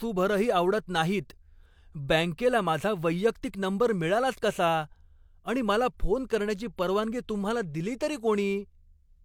तसूभरही आवडत नाहीत. बँकेला माझा वैयक्तिक नंबर मिळालाच कसा आणि मला फोन करण्याची परवानगी तुम्हाला दिली तरी कोणी?